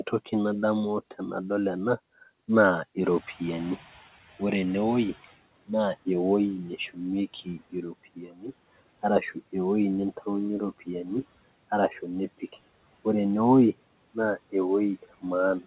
entoki nadamu tenadol ena naa iropyiani, ore ene wueji, naa ewuei neshumiekei iropuyiani, arashu ewui nintayunye iropiyiani, arasahu nipik, ore ene wuei naa eweeuji naa ewueji emaana,